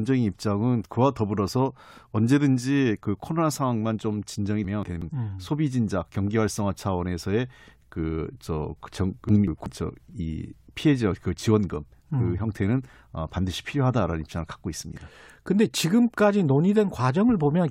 입장은 그와 더불어서 언제든지 그 코로나 상황만 좀 진정이 되면 음. 소비 진작 경기 활성화 차원에서의 그저그 그, 그, 그 국민 저이 피해 지역 그 지원금 그 음. 형태는 어, 반드시 필요하다라는 입장을 갖고 있습니다. 근데 지금까지 논의된 과정을 보면